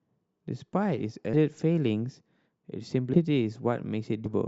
despite its alleged failings its simplicity is what makes it durable